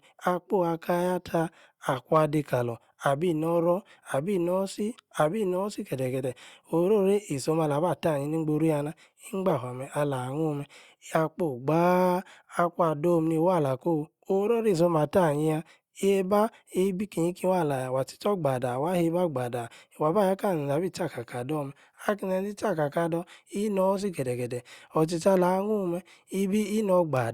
akpoi-aah-kayataah!! akwuan dei kalor. abi-nor-ror. abi-nor-si-abi-nor-si-kete-kete oro-ri isom alabah-tanyi ni-ngboru-yah-nah. ngbafwe-ameh. alahnun-meh. akpo-gbaaah. akwuan-do'me ni-walah-kooh. oro-ri isom ala-tanyi-yah. eíba. ibi-iki-nyi-ki-nyi waah ala-yah. wa-tchi-tchor gbadaah. wa-heiba gbadaah waba-yah. kali-mi-nȝe-ȝe abi-tcha-ka-ka. ador-meh. aki-nȝe-ȝe e-tcha-kaka-ador. inor-si. kete-kete oor-tchi-tchi alah-hnun-meh. ibi-inor-gbadaaah